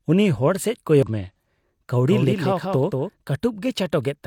ᱩᱱᱤ ᱦᱚᱲᱥᱮᱪ ᱠᱚᱭᱚᱜ ᱢᱮ ᱾ ᱠᱟᱹᱣᱰᱤ ᱞᱮᱠᱷᱟ ᱚᱠᱛᱚ ᱠᱟᱹᱴᱩᱵ ᱜᱮᱭ ᱪᱟᱴᱚᱜ ᱮᱫ